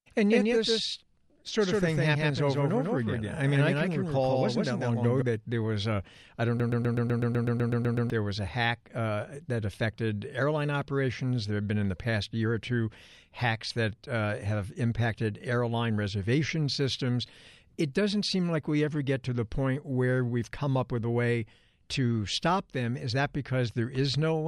and yet this sort of thing happens over and over again. I mean, I can recall it wasn't that long ago that there was a I don't there was a hack uh, that affected airline operations. There have been in the past year or two hacks that uh, have impacted airline reservation systems. It doesn't seem like we ever get to the point where we've come up with a way to stop them. Is that because there is no